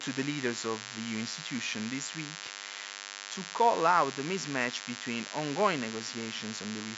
to the leaders of EU institutions this week to call out the mismatch between ongoing negotiations on the